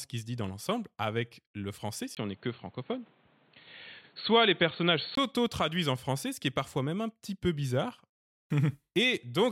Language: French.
ce qui se dit dans l'ensemble, avec le français si on n'est que francophone. Soit les personnages s'auto-traduisent en français, ce qui est parfois même un petit peu bizarre. Et donc